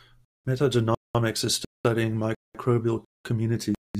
Metagenomics is studying microbial communities